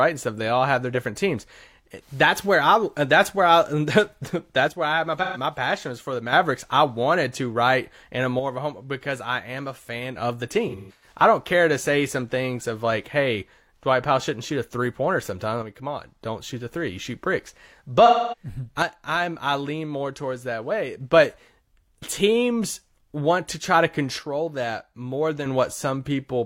write and stuff, they all have their different teams. That's where I that's where I that's where I have my My passion is for the Mavericks. I wanted to write in a more of a home because I am a fan of the team. I don't care to say some things of like, hey, Dwight Powell shouldn't shoot a three pointer sometimes. I mean, come on, don't shoot the three. You shoot bricks. But I, I'm I lean more towards that way. But teams want to try to control that more than what some people